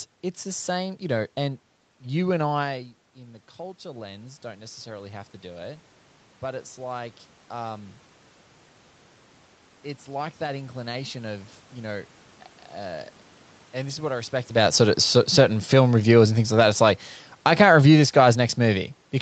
it's the same, you know, and you and I in the culture lens don't necessarily have to do it, but it's like. Um, it's like that inclination of you know, uh, and this is what I respect about sort of c- certain film reviewers and things like that. It's like I can't review this guy's next movie because they're